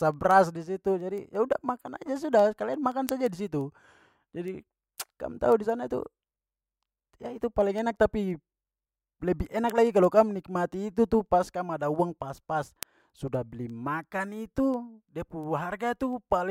rasa beras di situ. Jadi ya udah makan aja sudah. Kalian makan saja di situ. Jadi kam tahu di sana tu ya itu paling enak tapi lebih enak lagi kalo kam nikmati itu tu pas kam ada uang pas-pas. Sudah beli makan itu da pu harga tu paling